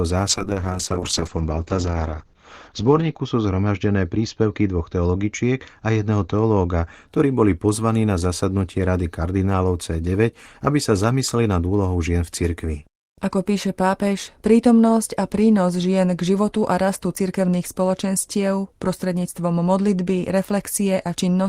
o zásadách Hansa Ursa von Baltazára. V zborníku sú zhromaždené príspevky dvoch teologičiek a jedného teológa, ktorí boli pozvaní na zasadnutie Rady kardinálov C9, aby sa zamysleli nad úlohou žien v cirkvi. Ako píše pápež, prítomnosť a prínos žien k životu a rastu cirkevných spoločenstiev prostredníctvom modlitby, reflexie a